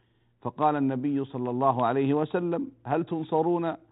فقال النبي صلى الله عليه وسلم هل تنصرون